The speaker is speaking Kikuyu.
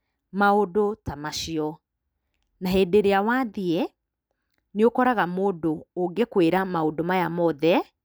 maũndũ ta macio, na hĩndĩ ĩrĩa wathiĩ, nĩ ũkoraga mũndũ ũngĩkwria maũndũ maya mothe,